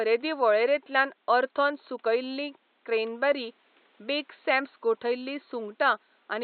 खरेदी वळेरेंतल्यान अर्थोन सुकयल्लीं क्रॅनबेरी, बिग सॅम्स गोठयल्ली सुंगटां आनी